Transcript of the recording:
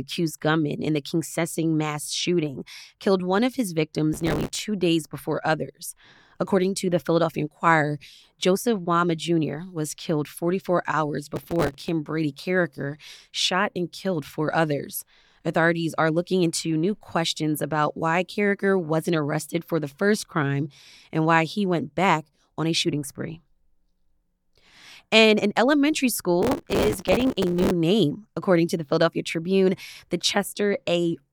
accused gunman in the Kingsessing mass shooting killed one of his victims nearly two days before others. According to the Philadelphia Inquirer, Joseph Wamah Jr. was killed 44 hours before Kimbrady Carriker shot and killed four others. Authorities are looking into new questions about why Carriker wasn't arrested for the first crime and why he went back on a shooting spree. And an elementary school is getting a new name. According to the Philadelphia Tribune, the Chester A.